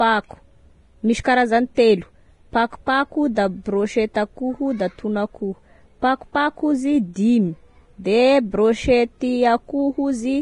pakopako misy karazany telo: pakopako da brochetty akoho da tono akoho: pakopako ozy dimy, de brochetty akoho ozy